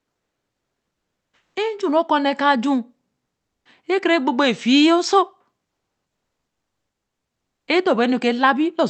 nju re kor ne keju re ke re ke re gbo gbo efēeí oso, odor be nu re ka elabi lor